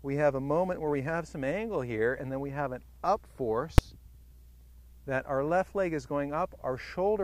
we have a moment where we have some angle here and then we have an up force that our left leg is going up, our shoulder